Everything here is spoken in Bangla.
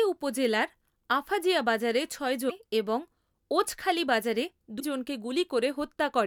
উপজেলার আফাজিয়া বাজারে ছয় এবং ওছখালি বাজারে জনকে গুলি করে হত্যা